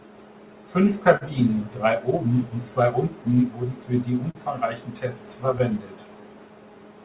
Fünf Kabinen, drei oben und zwei unten wurden für die umfangreichen Tests verwendet.